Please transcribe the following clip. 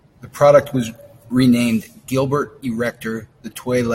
The product was renamed "Gilbert Erector, The Toy Like